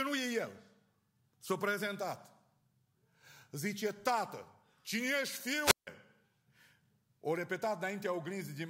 nu e el. S-a prezentat. Zice, tată, cine ești fiule? O repetat înaintea oglinzii de